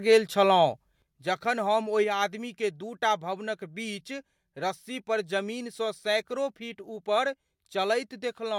गेल छलहुँ जखन हम ओहि आदमीकेँ दूटा भवनक बीच रस्सी पर जमीनसँ सैकड़ों फीट ऊपर चलैत देखलहुँ।